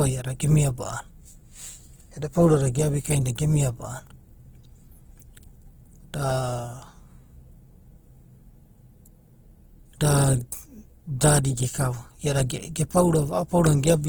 a’anana gemia ba’ana, eda paura da geabikainida gemia ba’ana dada adi geka va. Iada ge paurana ge abikaina